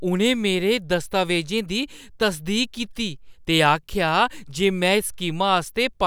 उʼनें मेरे दस्तावेजें दी तसदीक कीती ते आखेआ जे में इस स्कीमा आस्तै